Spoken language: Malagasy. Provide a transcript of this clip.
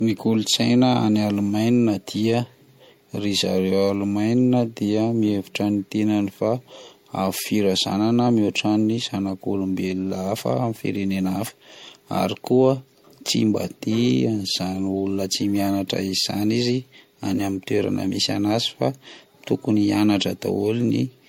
Ny kolotsaina any Allemagne dia ry zareo Allemagne dia mihevitra ny tenany fa avo firazanana mihoatra ny zanak'olombelona hafa amin'ny firenena hafa, ary koa tsy mba tia an'izany olona tsy mianatra izany izy any amin'ny toerana misy anazy fa tokony hianatra daholo ny